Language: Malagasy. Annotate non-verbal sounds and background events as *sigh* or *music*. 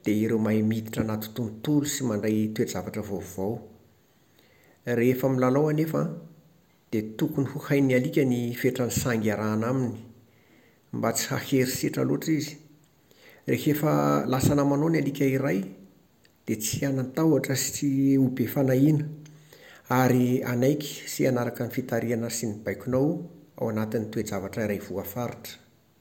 dia ireo mahay miditra anaty tontolo sy mandray toejavatra vaovao. Rehefa milalao anefa an, dia tokony ho hain'ny alika ny fetran'ny sangy iarahana aminy, mba tsy hahery setra loatra izy. Rehefa *hesitation* lasa namanao ny alika iray dia tsy hanan-tahotra sy ts-sy ho be fanahiana ary hanaiky sy hanaraka ny fitarihana sy ny baikonao ao anatin'ny toejavatra iray voafaritra